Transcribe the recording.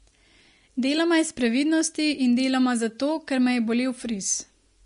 Deloma iz previdnosti in deloma zato, ker me je bolel fris.